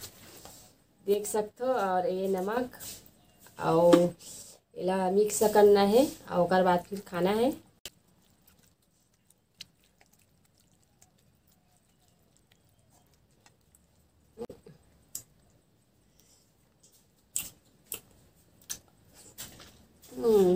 देख सकते हो और ये नमक और इला मिक्स करना है और बाद फिर खाना है हम्म।